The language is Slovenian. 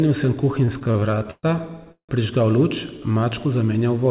sem kuhinjska vrata, prižgal luč, mačku zamenjal